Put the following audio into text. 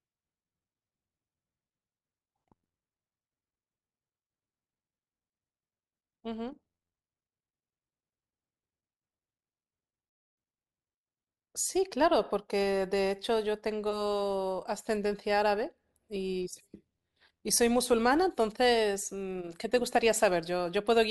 Ujú. Sí, claro, porque de hecho yo tengo ascendencia árabe y, y soy musulmana, entonces, mm, ¿qué te gustaría saber? Yo, yo puedo